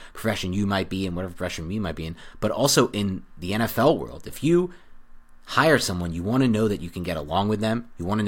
profession you might be in, whatever profession you might be in, but also in the NFL world. If you hire someone, you want to know that you can get along with them. You want to